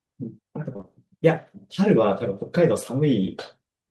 うんあとは、いや、春は多分北海道寒い、